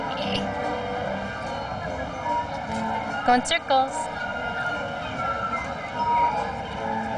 circles.